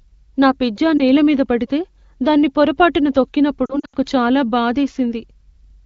నా పిజ్జా నేల మీద పడితే, దాన్ని పొరపాటున తొక్కినప్పుడు నాకు చాలా బాధేసింది.